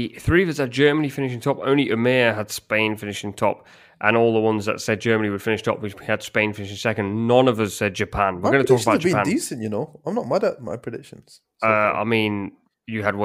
three of us had Germany finishing top. Only Umir had Spain finishing top, and all the ones that said Germany would finish top, we had Spain finishing second. None of us said Japan. We're my going to talk about Japan. Been decent, you know. I'm not mad at my predictions. So. Uh, I mean, you had